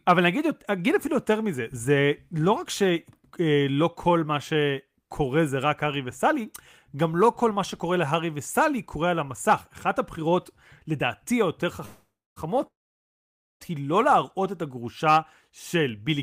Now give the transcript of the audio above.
אבל נגיד, אגיד אפילו יותר מזה, זה לא רק ש... אה, לא כל מה שקורה זה רק הארי וסאלי, גם לא כל מה שקורה להארי וסאלי קורה על המסך. אחת הבחירות, לדעתי, היותר חכמות, היא לא להראות את הגרושה של בילי